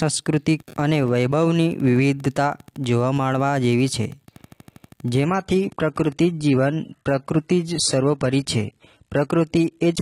સંસ્કૃતિક અને વૈભવની વિવિધતા જોવા માણવા જેવી છે જેમાંથી પ્રકૃતિ જ જીવન પ્રકૃતિ જ સર્વોપરી છે પ્રકૃતિ એ જ